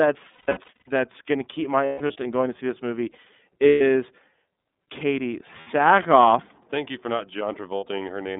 that's that's that's going to keep my interest in going to see this movie is Katie Sackhoff. Thank you for not John Travolting her name